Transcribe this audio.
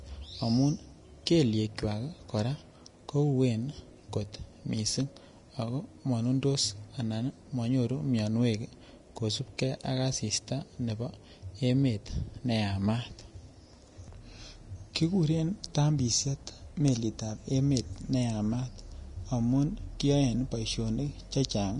amun kelyekwak kora kou uueen kot mising anan monundus anan monyoru mianwek kosubkei ak asista nebo emet ne Yamat kiguren tambisiet melitab emet ne Yamat amun kiyoen boisionik chechang